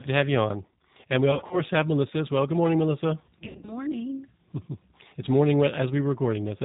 to have you on. And we, of course, have Melissa as well. Good morning, Melissa. Good morning. It's morning as we are recording this,